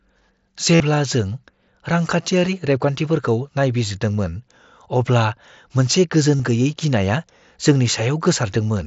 जेब्ला जों रांखान्थियारि रेबगान्थिफोरखौ नायबिजिरदोंमोन, अब्ला मोनसे गोजोनगैयै गिनाया जोंनि सायाव गोसारदोंमोन,